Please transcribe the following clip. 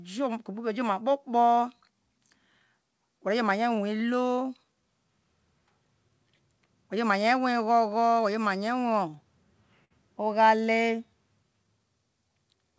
kpobi ore jo ma kpokpo ore jo oma ye ruue elo ore jo oma ye rue ogho gho ore jo oma ye ruo oghale